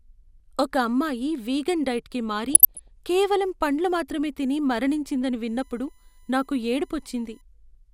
ఒక అమ్మాయి vegan diet కి మారి, కేవలం పండ్లు మాత్రమే తిని మరణించిందని విన్నపుడు నాకు ఏడుపు వచ్చింది.